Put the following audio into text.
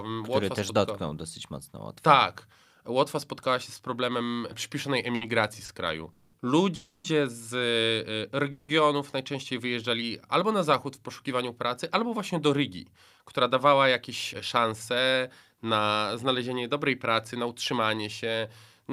Który Łotwa też spotka... dotknął dosyć mocno Łotwę. Tak. Łotwa spotkała się z problemem przyspieszonej emigracji z kraju. Ludzie z e, regionów najczęściej wyjeżdżali albo na zachód w poszukiwaniu pracy, albo właśnie do Rygi która dawała jakieś szanse na znalezienie dobrej pracy, na utrzymanie się,